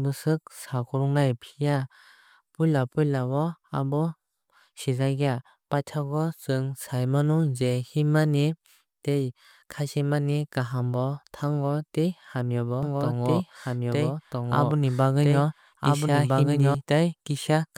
bwsak sakrubnai phia puila puila o abo sijakya. Paithak go chwng sai mano je himmani tei khachikmani kaham bo tongo tei hamya bo tongo tei aboni bagwui no kisa himdi tai kisa